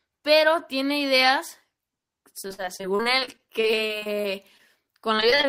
pero tiene ideas, o sea, según él, que con la ayuda de